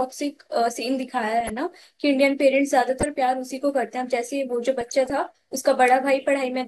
toxic scene दिखाया है ना कि इंडियन पेरेंट्स ज्यादातर प्यार उसी को करते हैं अब जैसे वो जो बच्चा था उसका बड़ा भाई पढ़ाई में